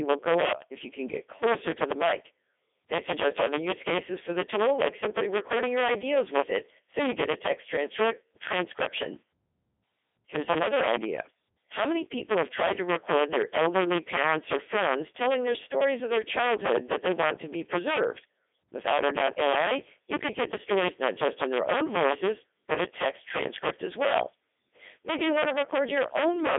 will go up if you can get closer to the mic. They suggest other use cases for the tool, like simply recording your ideas with it so you get a text transcri- transcription. Here's another idea. How many people have tried to record their elderly parents or friends telling their stories of their childhood that they want to be preserved? With Otter.ai, you could get the stories not just in their own voices, but a text transcript as well. Maybe you want to record your own